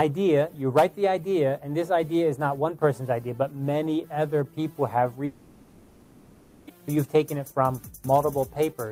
idea, you write the idea, and this idea is not one person's idea, but many other people have So you've taken it from multiple papers,